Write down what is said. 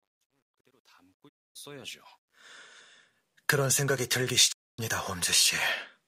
권총을 그대로 담고 있었어야죠. 그런 생각이 들기 시작합니다, 홈즈 씨.